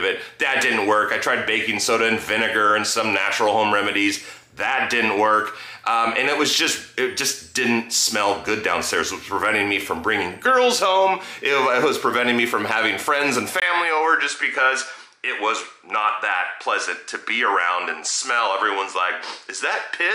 of it. That didn't work. I tried baking soda and vinegar and some natural home remedies. That didn't work. Um, and it was just, it just didn't smell good downstairs. It was preventing me from bringing girls home. It, it was preventing me from having friends and family over just because it was not that pleasant to be around and smell. Everyone's like, is that piss?